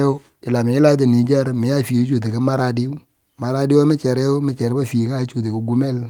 yila min yilati niger mim ya fiye chi chwuti ki maradiu, maradi wo mi chereu mi cherfo fiye kange chi chwuti ki kumel